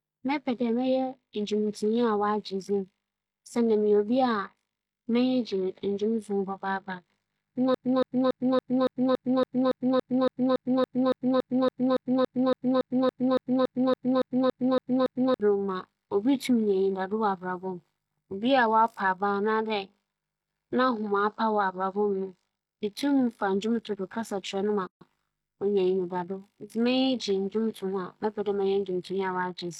Mebɛpɛ dɛ mebɛyɛ ͻdwontonyi a m'agye dzin kyɛn dɛ mebɛyɛ eguantonyi a m'agye dzin. Siantsir nye dɛ eguantonyi, mobotum afa do epira pira bi a ebia mobobu me nan kasa na enam ndwom do so tum nye afofor kasa.